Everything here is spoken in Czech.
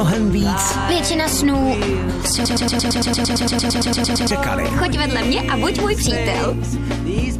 mnohem víc, Většina snů jsou čekali. Choď vedle mě a buď můj přítel.